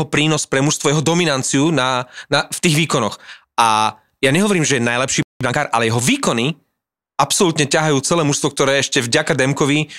prínos pre mužstvo, jeho dominanciu na, na, v tých výkonoch. A ja nehovorím, že je najlepší bránkár, ale jeho výkony absolútne ťahajú celé mužstvo, ktoré ešte vďaka Demkovi